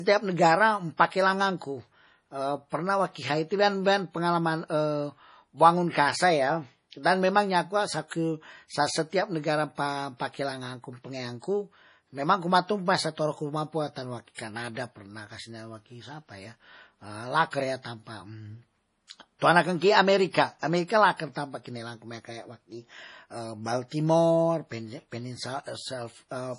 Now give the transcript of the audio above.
setiap negara pakelanganku, pernah wakiha itu kan pengalaman wangunkasa ya dan memang nyakua sake sa setiap negara pa pakelanganku pengeanku, memang ku matumpa sator ku ma puatan waki kanada pernah kasi nawaki sapa ya, laker ya tapa tuana kan ki amerika, amerika laker tampa kinelangku me ke waki baru timor peni- peninsa- salf-